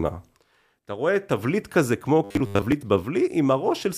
אתה רואה תבליט כזה, כמו כאילו תבליט בבלי, עם הראש של